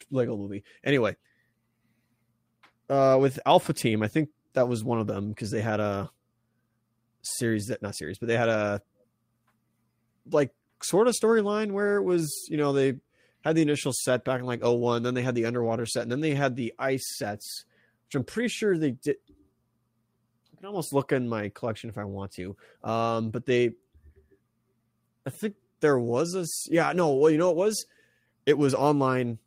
lego movie anyway uh with alpha team i think that was one of them because they had a series that not series but they had a like sort of storyline where it was you know they had the initial set back in like 01 then they had the underwater set and then they had the ice sets which i'm pretty sure they did I can almost look in my collection if I want to. Um, but they, I think there was a yeah no well you know it was it was online